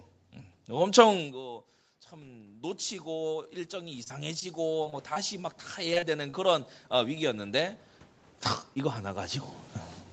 음. 엄청 그 참 놓치고 일정이 이상해지고 뭐 다시 막 다 해야 되는 그런 어, 위기였는데 탁 이거 하나 가지고